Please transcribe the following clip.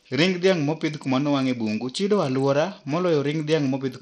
Ring dhiang` mopidh kuma nowang`e bungu chido aluora moloyo ring dhiang` mopidh